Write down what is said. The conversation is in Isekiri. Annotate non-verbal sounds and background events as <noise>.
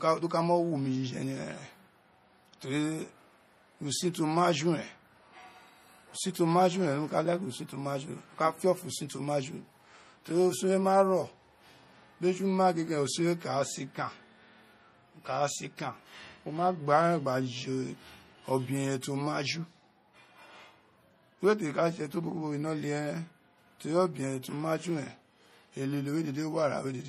ka mo wu mi jije ni ira eren teri usin to maju ren <noise> usin to maju ren demi ka like usin to wa ju, mo ka fiofo usin ta ma ju, mo ka fiofo usin to maju mo ka fiofo usin to maju teri usin we ma ro bejin ma gege ren <noise> usin we ka a sinka ọ ka a sinka wó mà gheren we gba je obe-eyen to ma ju wéé te ka je to ubo ku bọ ino lie ren teri obe-eyen to ma ju ren <noise> elilo we dede wo ara we